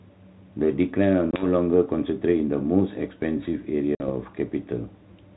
the decline are no longer in the most expensive area of capital